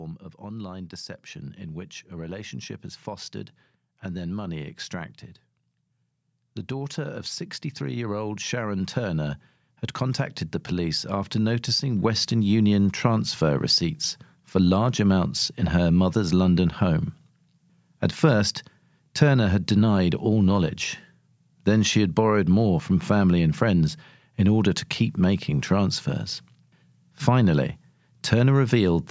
of online deception in which a relationship is fostered and then money extracted. The daughter of 63 year old Sharon Turner had contacted the police after noticing Western Union transfer receipts for large amounts in her mother's London home. At first, Turner had denied all knowledge. Then she had borrowed more from family and friends in order to keep making transfers. Finally, Turner revealed